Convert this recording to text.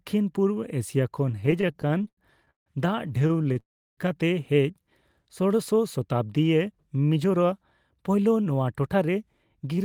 ᱫᱚᱠᱷᱤᱱᱼᱯᱩᱵ Asia ᱠᱷᱚᱱ ᱦᱮᱡᱟᱠᱟᱱ ᱫᱟᱜ ᱰᱷᱮᱩ ᱞᱮᱠᱟᱮ ᱦᱮᱡ ᱥᱚᱲᱳᱥᱚ ᱥᱚᱛᱟᱵᱚᱫᱤ ᱮ ᱢᱤᱡᱳᱨᱟ ᱯᱳᱭᱞᱳ ᱱᱚᱣᱟ ᱴᱚᱴᱷᱟ ᱨᱮ